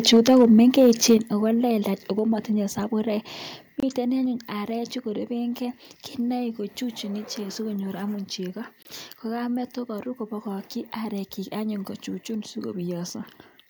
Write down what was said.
chiiik chematinyee sabureeek ako mitei arechuu kochuchundos sikopiangsaaaa